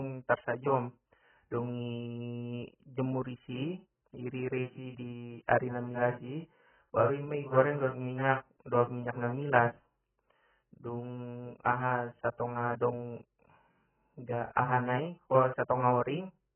adong tarsajom dungi jemur isi, i rirei isi di ari na milas i! Baru mei i goreng dot minyak na milas dung aha satongga dong aha nai ha- satonga horing